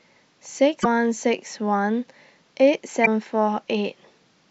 six one six one eight seven four eight